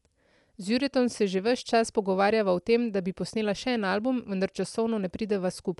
Z Juretom se že ves čas pogovarjava o tem, da bi posnela še en album, vendar časovno ne prideva skupaj.